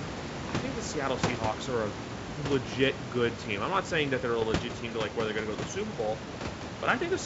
I think the Seattle Seahawks are a legit good team. I'm not saying that they're a legit team to like where they're going to go to the Super Bowl, but I think the